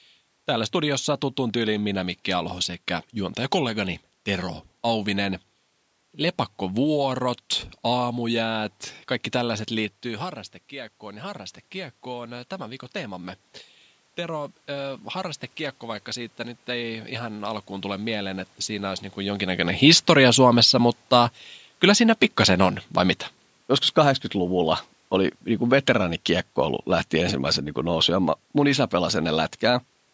Täällä studiossa tutun tyyliin minä Mikki Alho sekä juontajakollegani Tero Auvinen. Lepakkovuorot, aamujäät, kaikki tällaiset liittyy harrastekiekkoon ja harrastekiekkoon äh, tämän viikon teemamme. Tero, äh, harrastekiekko vaikka siitä nyt ei ihan alkuun tule mieleen, että siinä olisi niin jonkinnäköinen historia Suomessa, mutta kyllä siinä pikkasen on, vai mitä? Joskus 80-luvulla oli niin kuin veteranikiekkoilu lähti ensimmäisen niin kuin nousuun, mun isä pelasi ennen lätkää.